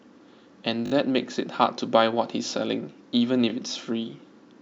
and that makes it hard to buy what he's selling even if it's free